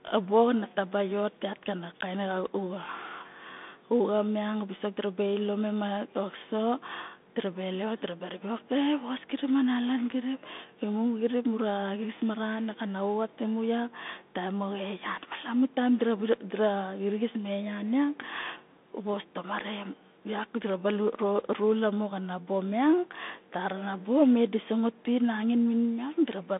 ana bo nataba yot yak kana kaen na uxa miang ana visok diraba ilo me deraba elo ma oke vos kirip mana malaxin kirip mura xis maran kana ura timu ya a taem moxo eyan ne taem dira xirixis ma eyan yak vos tomare yak dira ru lamo xana bo miang tarana bo niang di sangot pi nangain diraba